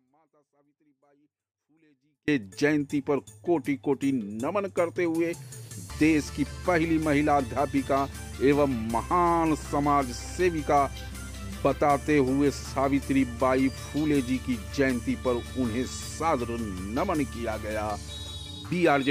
के जयंती पर कोटि कोटि नमन करते हुए देश की पहली महिला अध्यापिका एवं महान समाज सेविका बताते हुए सावित्री बाई फूले जी की जयंती पर उन्हें सादर नमन किया गया बी आर जे